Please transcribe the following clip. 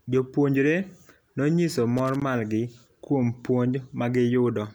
jopuonjre nonyiso mor margi kuom puonj magiyudo